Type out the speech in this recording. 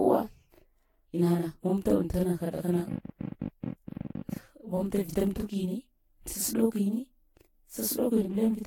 inahana tangh ka ɗakana mamta vio mutini sasɗokini, sasɗokini guleŋ